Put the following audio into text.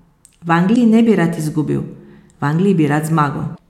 V Angliji ne bi rad izgubil, v Angliji bi rad zmagal.